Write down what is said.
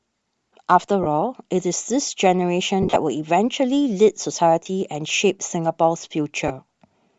after all it is this generation that will eventually lead society and shape Singapore's future